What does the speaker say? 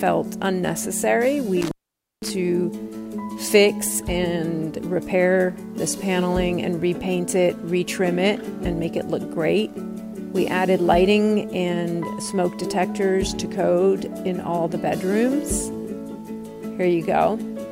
felt unnecessary. We to fix and repair this paneling and repaint it, retrim it, and make it look great. We added lighting and smoke detectors to code in all the bedrooms. Here you go.